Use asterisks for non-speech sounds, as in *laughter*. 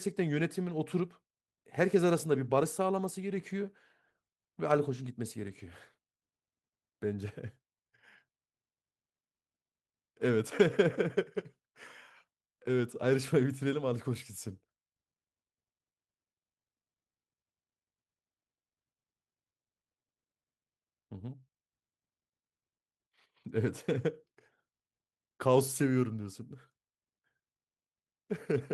gerçekten yönetimin oturup herkes arasında bir barış sağlaması gerekiyor ve Ali Koç'un gitmesi gerekiyor *laughs* bence. Evet. *laughs* Evet, ayrışmayı bitirelim Ali Koç gitsin. Hı hı. Evet. *laughs* Kaosu seviyorum diyorsun. *laughs*